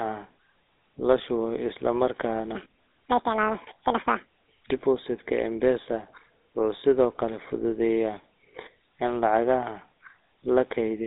la shubo isla markaana la isticmaalo si dhakhso ah. Deposit ka M-PESA wuxuu sidoo kale fududeeyaa in lacagaha la kaydiyo